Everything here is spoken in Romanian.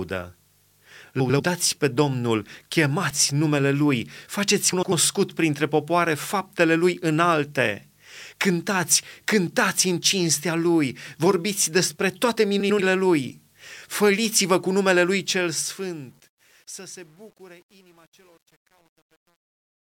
laudă Lăudați pe Domnul, chemați numele Lui, faceți cunoscut printre popoare faptele Lui înalte. Cântați, cântați în cinstea Lui, vorbiți despre toate minunile Lui. Făliți-vă cu numele Lui cel Sfânt, să se bucure inima celor ce caută pe Domnul.